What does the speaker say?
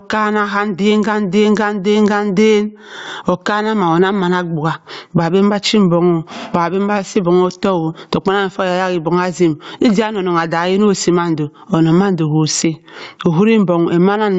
kabhua ka edan-kadam ka-dam okann-ny man agbubua bong abanbi achi-oo bong abanbi asi bo, akko-ozim ida ononng a bayi onno si mando onnong mando ko osi-a owuri ebong emmana